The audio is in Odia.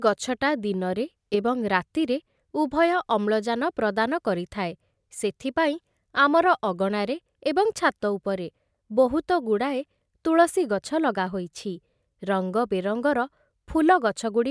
ଗଛଟା ଦିନରେ ଏବଂ ରାତିରେ ଉଭୟ ଅମ୍ଳଜାନ ପ୍ରଦାନ କରିଥାଏ ସେଥିପାଇଁ ଆମର ଅଗଣାରେ ଏବଂ ଛାତ ଉପରେ ବହୁତ ଗୁଡ଼ାଏ ତୁଳସୀ ଗଛ ଲଗାହୋଇଛି ରଙ୍ଗ ବେରଙ୍ଗର ଫୁଲ ଗଛଗୁଡ଼ିକ